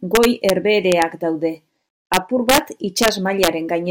Goi Herbehereak daude, apur bat itsas mailaren gainetik